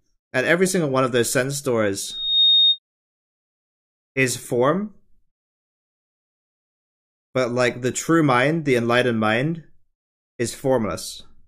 And every single one of those sense doors is form. But like the true mind, the enlightened mind, is formless.